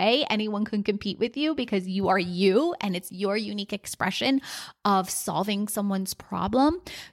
way anyone can compete with you because you are you and it's your unique expression of solving someone's problem.